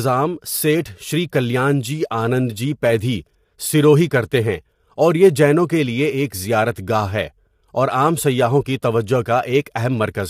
انتظام سیٹھ شری کلیان جی آنند جی پیدھی، سروہی کرتے ہیں اور یہ جینوں کے لیے ایک زیارت گاہ ہے، اور عام سیاحوں کی توجہ کا ایک اہم مرکز